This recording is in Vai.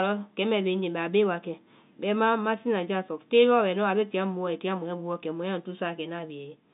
alɔ kɛmɛɛ bee ŋ nye mbɛ a bee wakɛ a ye, bɛmaã ŋma sinajáa sɔ. Tée bɔɔ bɛ a bee tia ŋ boo, ai tia ŋ bɔɛ boo wɔ kɛ mɔɛ a ŋ tusáa kɛ ŋna a bee a ye.